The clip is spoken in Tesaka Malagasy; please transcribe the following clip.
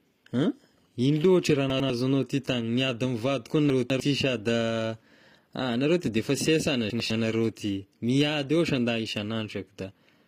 ah! Igno loatra raha nahazo agnao ty tagny, niady mivady koa nareo ty sa da, ah! Nareo ty de efa sy hay sana shy ny agnareo ty, miady ao sha nda isan'andro za ky da,